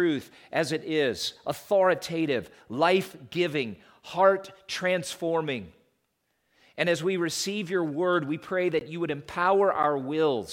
truth as it is authoritative, life giving, heart transforming. And as we receive your word, we pray that you would empower our wills,